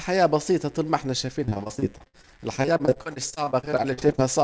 الحياة بسيطة طول ما احنا شايفينها بسيطة، الحياة متكونش صعبة غير عالي شايفها صعبة